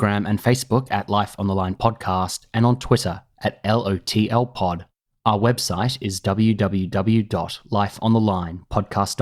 and Facebook at Life on the Line Podcast and on Twitter at LOTL Pod. Our website is www.lifeonthelinepodcast.com